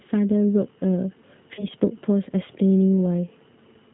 father wrote a Facebook post explaining why